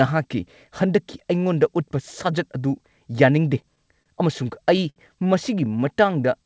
ꯅꯍꯥꯛꯀꯤ ꯍꯟꯗꯛꯀꯤ ꯑꯩꯉꯣꯟꯗ ꯎꯠꯄ ꯁꯥꯖꯠ ꯑꯗꯨ ꯌꯥꯅꯤꯡꯗꯦ ꯑꯃꯁꯨꯡ ꯑꯩ ꯃꯁꯤꯒꯤ ꯃꯇꯥꯡꯗ